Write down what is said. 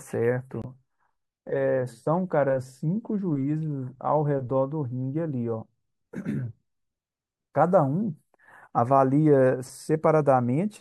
certo. É, são, cara, cinco juízes ao redor do ringue ali, ó. Cada um avalia separadamente,